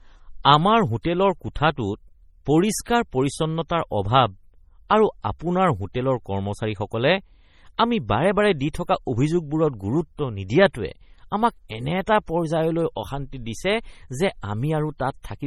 আমাৰ হোটেলৰ কোঠাটোত পৰিষ্কাৰ-পৰিচ্ছন্নতাৰ অভাৱ আৰু আপোনাৰ হোটেলৰ কৰ্মচাৰীসকলে আমি বাৰে বাৰে দি থকা অভিযোগবোৰত গুৰুত্ব নিদিয়াটোৱে আমাক এনে এটা পৰ্যায়লৈ অশান্তি দিছে যে আমি আৰু তাত থাকিব